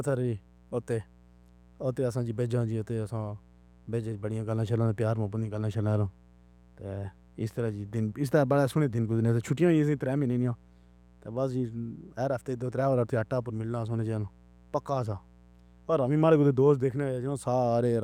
سے ہوتے۔ ہوتے جی جانچ کرواؤ تو آسان بنی اور کالا پیار۔ گلشن اِس طرح سے دین اِس طرح بنائے۔ سُنو دین کُدْنے سے چھٹّیاں نہیں ہوتیں۔ بس رفعتے تو ٹریولر آٹا مِلنا لینا۔ پکّا سا بھامی مار کے تو دوست دیکھنے آئے۔ سارے